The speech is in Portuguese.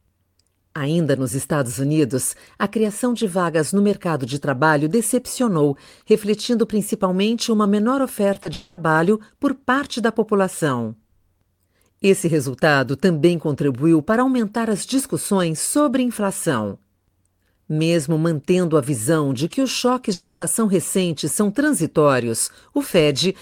Ainda nos Estados Unidos, a criação de vagas no mercado de trabalho decepcionou, refletindo principalmente uma menor oferta de trabalho por parte da população. Esse resultado também contribuiu para aumentar as discussões sobre inflação. Mesmo mantendo a visão de que os choques inflação recentes são transitórios, o Fed